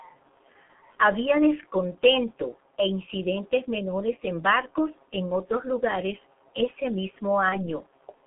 Había descontento e incidentes menores en barcos en otros lugares ese mismo año.